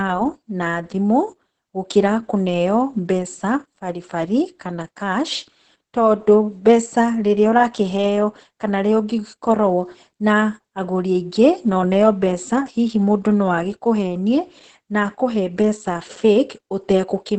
mao na thimũ gũkĩra kũneo mbeca baribari kana cash, tondũ mbeca rĩrĩa ũrakĩheo kana rĩrĩa ũngĩgĩkorwo na agũri aingĩ na ũneo mbeca hihi mũndũ no agĩkũhenie na kũhe mbeca fake ũtagũkĩmenya.